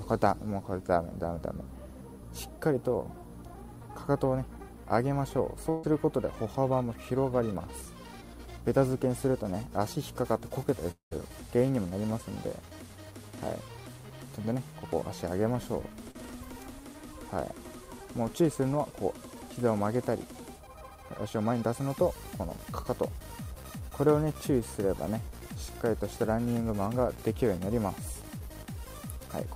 うこれもうこれダメダメダメしっかりとかかとをね上げましょうそうすることで歩幅も広がりますベタ付けにするとね足引っかかってこけたりる原因にもなりますんで、はい、ちゃんとねここ足上げましょうはいもう注意するのはこう膝を曲げたり足を前に出すのとこのかかとこれをね注意すればねしっかりとしたランニングマンができるようになりますはいこ